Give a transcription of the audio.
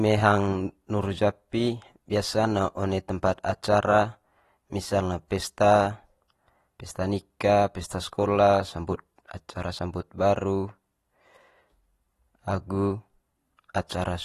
eme hang nuru japi biasa'n ne one tempat acara misal ne pesta, pesta nika, pesta sekola, sambut acara sambut baru agu acara